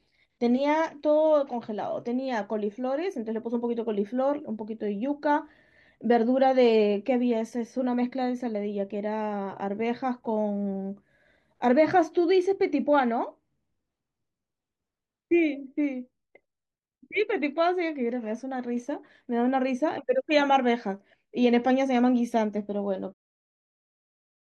tenía todo congelado, tenía coliflores, entonces le puse un poquito de coliflor, un poquito de yuca, verdura de, ¿qué había? Es, es una mezcla de ensaladilla, que era arvejas con Arvejas, tú dices petipoa, ¿no? Sí, sí. Sí, petipoa, sí, que era- es una risa, me da una risa, pero se llama arvejas. Y en España se llaman guisantes, pero bueno, petipoa.